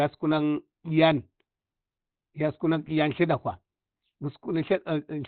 yas kuna yayan tladakwa, geskuni tla eeaa